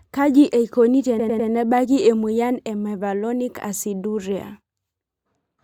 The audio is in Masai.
Kaji eikoni tenebaki emoyian e Mevalonic aciduria?